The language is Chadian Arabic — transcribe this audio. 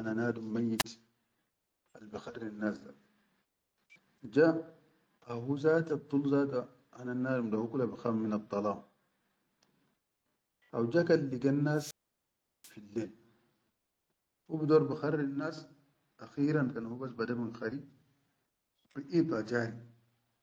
hana nadum mayyit albikharrinnas da, ja haw hu zataddul zata hanannam da hukula bikhaf minaddalaam, haw ja kan ligannas fillel, hu bidor bikharrinnas, akhiran kan hubas bada bin khari biʼid ha jari,